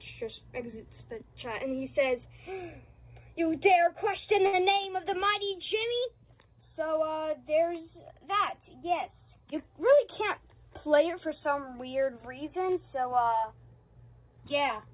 which just exits the chat. And he says, you dare question the name of the mighty Jimmy? So, uh, there's that, yes. You really can't play it for some weird reason, so, uh, yeah.